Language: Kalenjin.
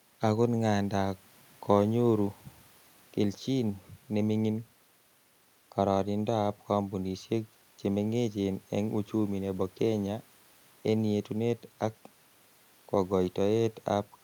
Agot ngadan konyoru kelchin nemingin karironindab kompunisiek che mengechen en uchumi nebo Kenya, en yetunet ak kogoitoet ab